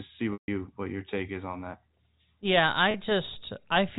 see what you what your take is on that. Yeah, I just I feel